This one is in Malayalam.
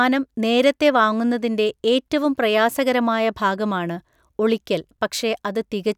നേരത്തെ വാങ്ങുന്നതിന്റെ ഏറ്റവും പ്രയാസകരമായ ഭാഗമാണ് ഒളിക്കല്‍ പക്ഷേ അത് തികച്ചും